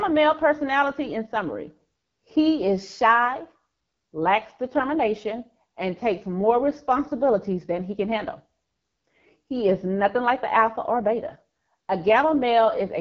male personality in summary. He is shy, lacks determination, and takes more responsibilities than he can handle. He is nothing like the alpha or beta. A gamma male is a